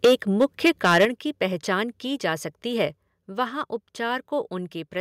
एक मुख्य कारण की पहचान की जा सकती है, वहाँ उपचार को उनके